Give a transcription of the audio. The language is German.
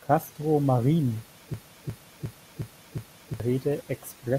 Castro Marim ist der Rede Expressos